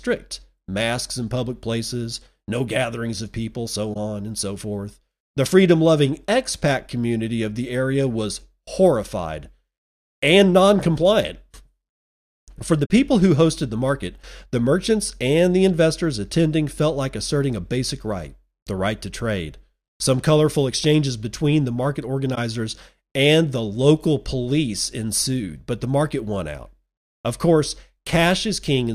strict masks in public places, no gatherings of people, so on and so forth. The freedom loving expat community of the area was horrified and non compliant. For the people who hosted the market, the merchants and the investors attending felt like asserting a basic right the right to trade. Some colorful exchanges between the market organizers and the local police ensued, but the market won out. Of course, cash is king in